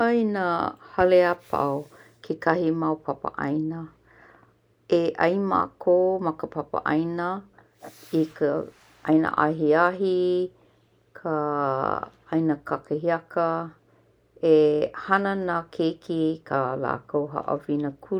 i nā hale apau ke kahi mau papa 'aina. E 'ai mākou ma ka papa 'aina i ka 'aina ahiahi, ka 'aina kakahiaka; e hana nā keiki i kā lākou ha'awina